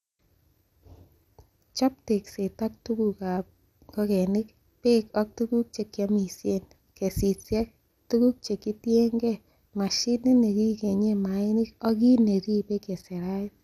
Chop tekset ak tuguk ab kap ingogen, beek ak tuguk che kiomisien, kesisiek, tuguk che kitienge, mashinit nekikenyen mainik ak kit neribe keserait.